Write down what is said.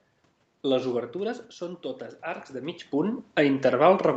Les obertures són totes arcs de mig punt a intervals